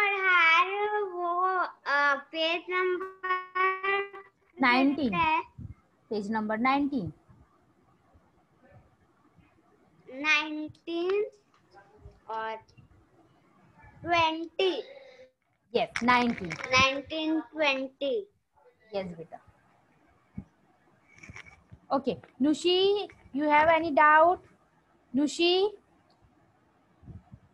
पढ़ा रहे हो वो पेज नंबर पेज नंबर और twenty yes nineteen nineteen twenty yes बेटा okay Nushi you have any doubt नुशी